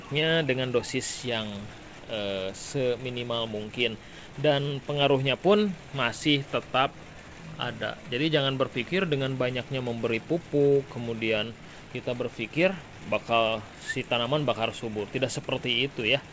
dipupuknya dengan dosis yang e, seminimal mungkin dan pengaruhnya pun masih tetap ada. Jadi jangan berpikir dengan banyaknya memberi pupuk kemudian kita berpikir bakal si tanaman bakal subur. Tidak seperti itu ya